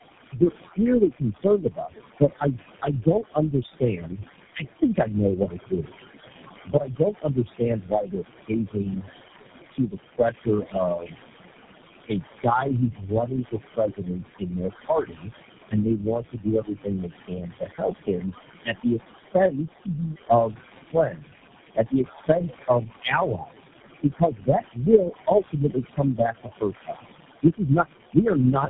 they're clearly concerned about it, but I I don't understand. I think I know what it is, but I don't understand why they're caving to the pressure of a guy who's running for president in their party and they want to do everything they can to help him at the expense mm-hmm. of friends, at the expense of allies, because that will ultimately come back to hurt us. This is not, we are not